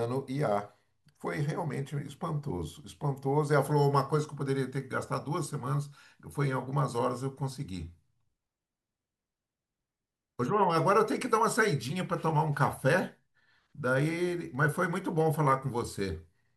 IA. Foi realmente espantoso, espantoso. Ela falou uma coisa que eu poderia ter que gastar duas semanas, foi em algumas horas eu consegui. Ô, João, agora eu tenho que dar uma saidinha para tomar um café. Daí, mas foi muito bom falar com você.